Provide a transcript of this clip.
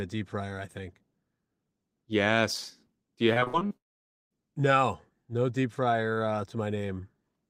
a deep fryer, I think. Yes. Do you have one? No. No deep fryer uh, to my name